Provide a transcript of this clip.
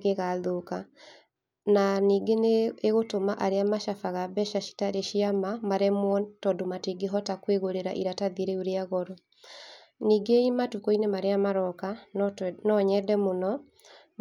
ĩgĩgathũka. Na ningĩ nĩĩgũtũma arĩa macabaga mbeca citarĩ ciama maremwo, tondũ matingĩhota kwĩgũrĩra iratathi rĩu rĩa goro. Ningĩ matukũ-inĩ marĩa maroka, no twe no nyende mũno